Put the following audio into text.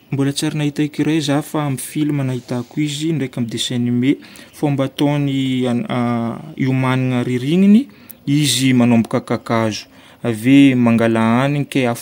Mbola tsy ary nahita écureil za fa amin'ny film nahitako izy ndraiky amin'ny dessin animé. Fomba ataony hiomagnana ririniny: izy manomboka kakazo. Ave mangala hanigny ke